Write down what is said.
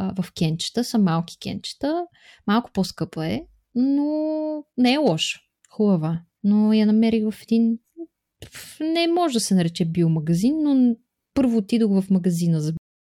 в кенчета са малки кенчета. Малко по-скъпа е, но не е лошо. Хубава. Но я намерих в един не може да се нарече биомагазин, но първо отидох в магазина за